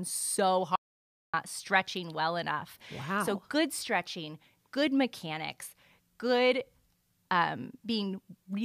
so hard not stretching well enough. Wow. So, good stretching, good mechanics, good um, being really